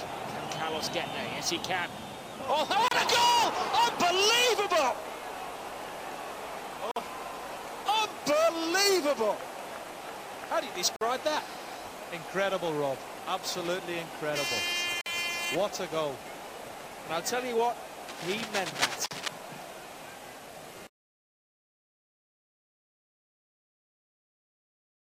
Can Carlos get there? Yes, he can. Oh, what a goal! Unbelievable! Oh, unbelievable! How do you describe that? Incredible, Rob. Absolutely incredible. What a goal. And I'll tell you what, he meant that.